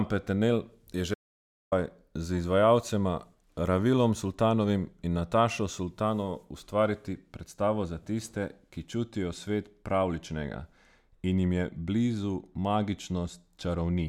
Peternelj je želel skupaj z izvajalcema, Ravilom Sultanovim in Natašo Sultanovo, ustvariti predstavo za tiste, ki čutijo svet pravljičnega in jim je blizu magičnost čarovnij.